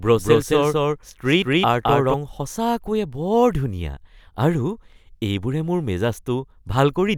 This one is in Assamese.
ব্ৰছেলছৰ ষ্ট্ৰীট আৰ্টৰ ৰং সঁচাকৈয়ে বৰ ধুনীয়া আৰু এইবোৰে মোৰ মেজাজটো ভাল কৰি